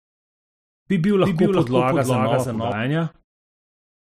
Bi bil lahko podlaga za nova pogajanja?